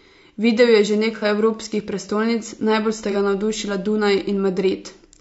Videl je že nekaj evropskih prestolnic, najbolj sta ga navdušila Dunaj in Madrid.